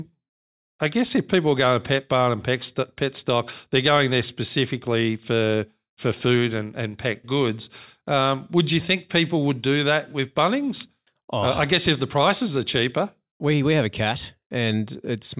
I guess if people go to Pet Barn and Pet, St- Pet Stock, they're going there specifically for for food and, and pet goods. Um, would you think people would do that with Bunnings? Uh, oh. Uh, I guess if the prices are cheaper. We we have a cat, and it's